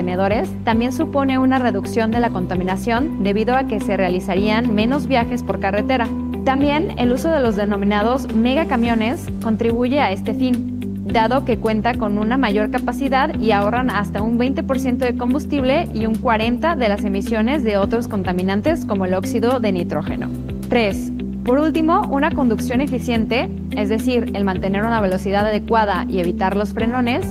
contenedores también supone una reducción de la contaminación debido a que se realizarían menos viajes por carretera. También el uso de los denominados megacamiones contribuye a este fin, dado que cuenta con una mayor capacidad y ahorran hasta un 20% de combustible y un 40% de las emisiones de otros contaminantes como el óxido de nitrógeno. 3. Por último, una conducción eficiente, es decir, el mantener una velocidad adecuada y evitar los frenones,